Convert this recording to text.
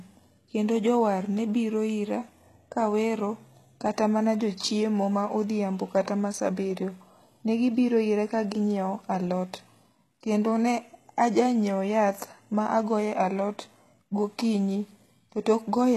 kendo jowar ne biro ira, kawero, kata mana jo chiemo ma odhiambo, kata ma sa abiriyo. Ne gi biro ira ka ginyiewo alot. Kendo ne a ja nyiew yath ma agoyo e alot gokinyi, To tok goyo